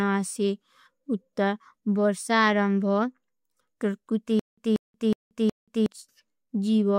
ଆଶେ। ଉତ୍ତା ବର୍ଶା ଅରଂଭଦ କରକୁତୀରେ ସଂଜୀଵା